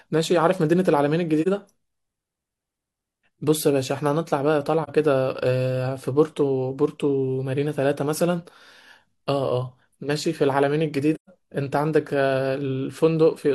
ماشي عارف مدينة العلمين الجديدة بص يا باشا احنا هنطلع بقى طلعة كده آه، في بورتو بورتو مارينا ثلاثة مثلا اه اه ماشي في العلمين الجديدة انت عندك آه، الفندق في